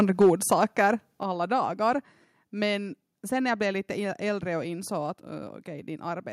andra godsaker alla dagar. Men sen när jag blev lite äldre och insåg att uh, okay, din